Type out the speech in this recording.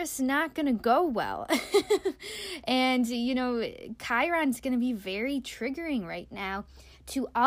just not going to go well. and, you know, Chiron's going to be very triggering right now to all